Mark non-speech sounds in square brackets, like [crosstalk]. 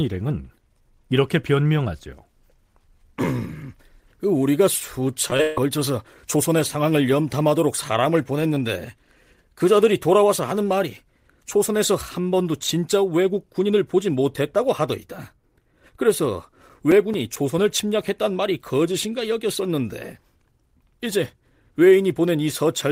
일행은 이렇게 변명하죠. [clears throat] 그 우리가 수차에 걸쳐서 조선의 상황을 염탐하도록 사람을 보냈는데 그자들이 돌아와서 하는 말이 조선에서 한 번도 진짜 외국 군인을 보지 못했다고 하더이다. 그래서 왜군이 조선을 침략했단 말이 거짓인가 여겼었는데 이제 외인이 보낸 이 서찰들을